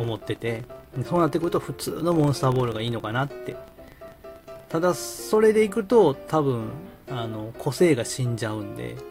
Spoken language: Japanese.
思っててそうなってくると普通のモンスターボールがいいのかなってただそれでいくと多分あの個性が死んじゃうんで